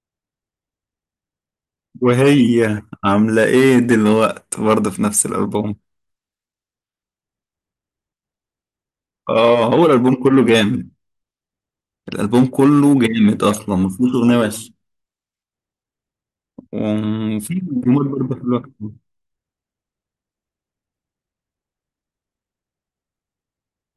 وهي عامله ايه دلوقت برضه في نفس الالبوم اه هو الالبوم كله جامد الالبوم كله جامد اصلا ما فيهوش اغنيه وحشه وفي الجمهور برضه حلوه كتير.